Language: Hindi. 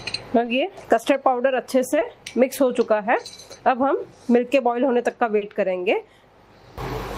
अब ये कस्टर्ड पाउडर अच्छे से मिक्स हो चुका है अब हम मिल्क के बॉईल होने तक का वेट करेंगे